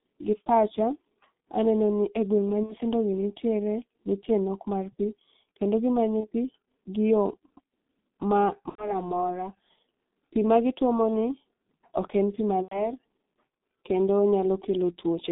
gi pacha, aneno ni e gweng' ma nyithindo gi nitiere nitie nok mar pii kendo gimanyo pii gi yoo ma moramora. Pii ma gituomo ni ok en pii kendo nyalo kelo tuoche